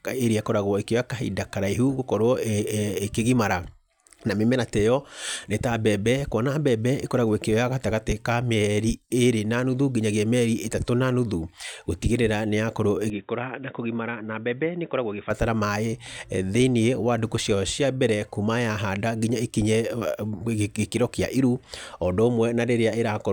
ĩrĩa ĩkoragwo ĩkĩoya kahinda karaihu gũkorwo ĩkĩgimara, na mĩmera ta ĩyo nĩ ta mbembe kwona mbembe ĩkoragwo ĩkĩoya gatagatĩ ka mĩeri ĩrĩ na nuthu nginyagia mĩeri ĩtatũ na nuthu gũtigĩrĩra nĩ yakorwo ĩgĩkũra na kũgimara na mbembe nĩ ĩkoragwo ĩgĩbatara maaĩ thĩ-inĩ wa ndukũ ciayo cia mbere kuma yahanda nginya ĩkinye gĩkĩro kĩa iru, o ũndũ ũmwe na rĩrĩa ĩrakorwo